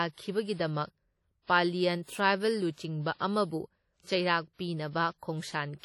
ꯂꯥꯟꯗꯥꯈꯤꯕꯒꯤꯗꯃꯛ Paliyan tribal ꯂꯨꯆꯤꯡꯕ ꯑꯃꯕꯨ ꯆꯩꯔꯥꯛ ꯄꯤꯅꯕ ꯈꯣꯡꯁꯥꯟꯈꯤ꯫